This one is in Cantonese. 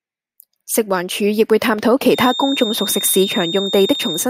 食環署亦會探討其他公眾熟食市場用地的重新